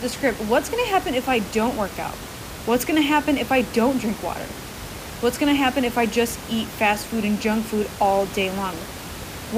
the script. What's gonna happen if I don't work out? What's going to happen if I don't drink water? What's going to happen if I just eat fast food and junk food all day long?